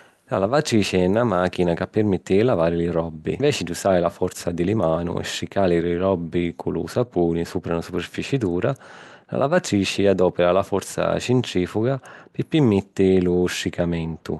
La lavatrici è na màchina ca pirmetti di lavari li robbi. ‘Nveci di usari la forza di li manu e stricari li robbi cu lu sapuni supra na superfici dura, la lavatrici adòpira la forza centrìfuga pi pirmèttiri lu stricamentu.